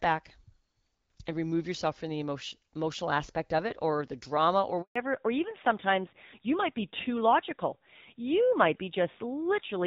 back, and remove yourself from the emotion, emotional aspect of it or the drama or whatever. Or even sometimes you might be too logical. You might be just literally